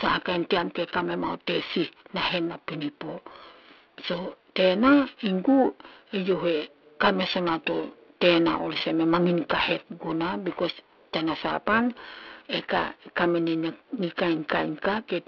saha kain team ke kame mao tesih nahen napinipo. So, tena in gu, eyouh e ka mes ona tena olsem e mangin kahet guna tanasah pan e ka- kame nin ni kain- kain ka ke,